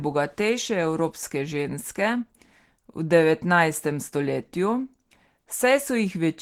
bogatejše evropske ženske v devetnajstem stoletju, saj so jih